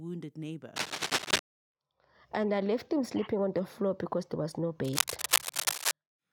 wounded neighbor. And I left him sleeping on the floor because there was no bed.